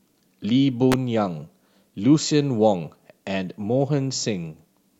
Lee Boon Yang Lucien Wang and Mohan Singh